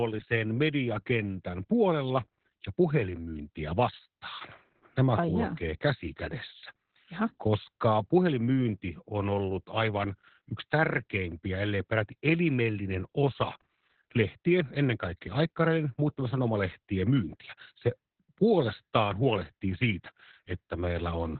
mediakentän puolella ja puhelinmyyntiä vastaan. Nämä Ai kulkee jaa. käsi kädessä. Jaha. Koska puhelinmyynti on ollut aivan yksi tärkeimpiä, ellei peräti elimellinen osa lehtien, ennen kaikkea aikkareiden, muuttamassa sanomalehtien myyntiä. Se puolestaan huolehtii siitä, että meillä on